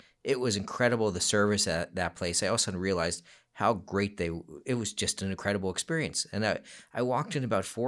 It was incredible the service at that place. I also realized how great they it was just an incredible experience and I, I walked in about four